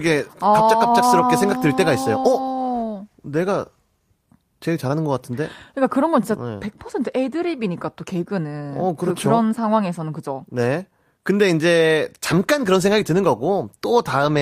모르게 갑작갑작스럽게 아~ 생각 들 때가 있어요. 어 아. 내가 제일 잘하는 것 같은데. 그러니까 그런 건 진짜 네. 100% 애드립이니까 또 개그는. 어, 그렇죠. 그, 런 상황에서는 그죠. 네. 근데 이제 잠깐 그런 생각이 드는 거고 또 다음에